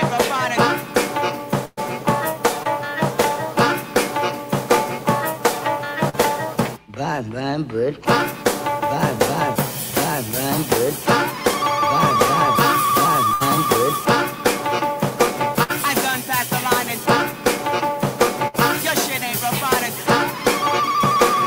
provided. Bye, Ryan Bird. Bye, bye, bye, Ryan Bird.